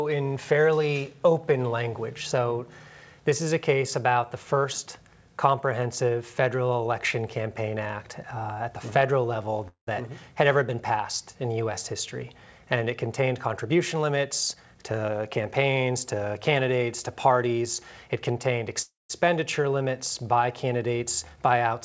in fairly open language. So this is a case about the first comprehensive federal election campaign act uh, at the mm -hmm. federal level that mm -hmm. had ever been passed in US history. And it contained contribution limits, to campaigns, to candidates, to parties. It contained expenditure limits by candidates, by